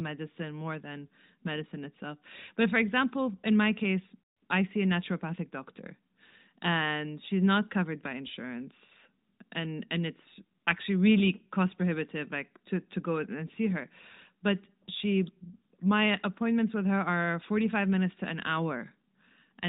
medicine more than medicine itself but for example in my case i see a naturopathic doctor and she's not covered by insurance and and it's actually really cost prohibitive like to, to go and see her but she my appointments with her are 45 minutes to an hour and